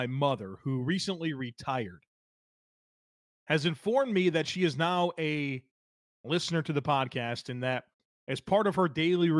mother, who recently retired, has informed me that she is now a listener to the podcast and that as part of her daily